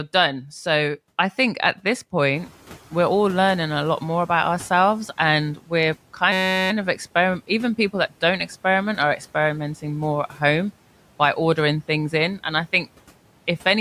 done. So I think at this point, we're all learning a lot more about ourselves and we're kind of experiment even people that don't experiment are experimenting more at home by ordering things in. And I think if